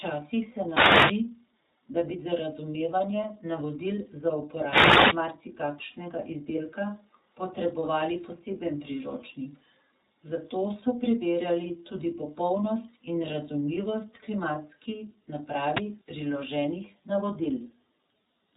Včasih se nam zdi, da bi za razumevanje navodil za uporabo marsikakšnega izdelka potrebovali poseben priročnik, zato so preverjali tudi popolnost in razumljivost klimatski napravi priloženih navodil.